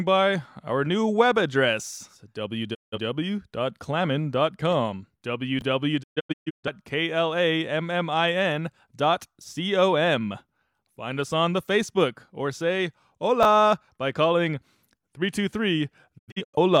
by our new web address www.klamin.com. Find us on the Facebook or say hola by calling 323 the